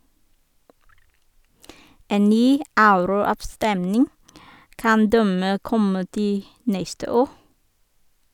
En ny euroavstemning kan dermed komme til neste år.